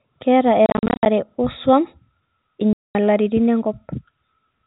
keeta eramatare oo swam inyamalaritin enkop